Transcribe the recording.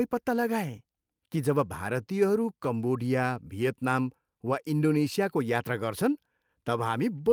पत्ता लगाए कि जब भारतीयहरू कम्बोडिया, भियतनाम वा इन्डोनेसियाको यात्रा गर्छन् तब हामी